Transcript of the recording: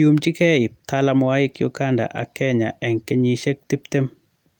Koyuumchi keey ptalaamwaiik Uganda ak Kenya en kenyiisyek tipteem